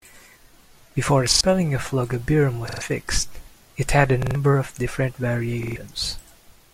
Before the spelling of Logabirum was fixed, it had a number of different variations.